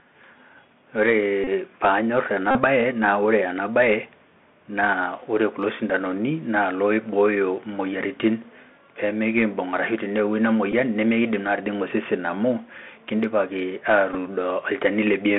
Oree panyorr ena baye naa ore ena baye naa ore kulo sindanoni naa loiboyo moyaritin pemekiibung' arashu teneewuo ina muoyan nemekindim naa atijing'a osesen amu kindipaki atuudo olchani le